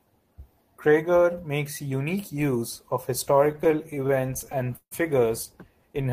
Creager makes unique use of historical events and figures in